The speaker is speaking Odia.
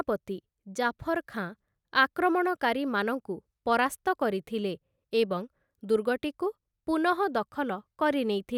ସେନାପତି ଜାଫର୍‌ ଖାଁ ଆକ୍ରମଣକାରୀମାନଙ୍କୁ ପରାସ୍ତ କରିଥିଲେ ଏବଂ ଦୁର୍ଗଟିକୁ ପୁନଃଦଖଲ କରିନେଇଥିଲେ